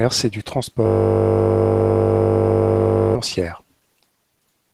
et du transport financière.